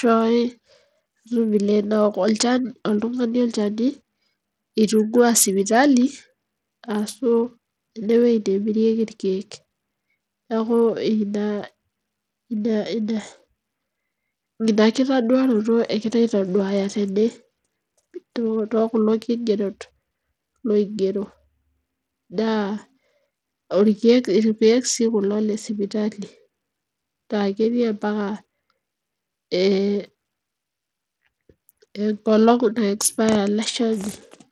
naishoori, vile naok olchani oltung'ani olchani itung'ua sipitali, asu enewueji nemirieki irkeek. Neeku ina, ina kitaduaroto ekirai aitoduaya tene tokulo kigerot loigero, naa irkeek si kulo lesipitali, na ketii ampaka enkolong' nai expire ele shani.